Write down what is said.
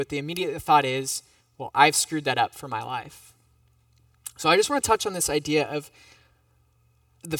what the immediate thought is, well, I've screwed that up for my life. So I just want to touch on this idea of the